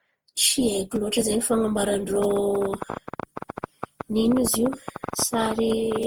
Tsy haiko loatra zen̈y fan̈amboaran-drô nino izy io? Sary